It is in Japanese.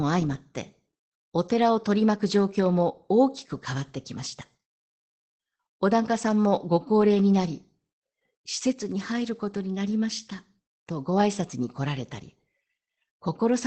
も相まって、お寺を取り巻く状況も大きく変わってきました。お檀家さんもご高齢になり、施設に入ることになりましたとご挨拶に来られたり、心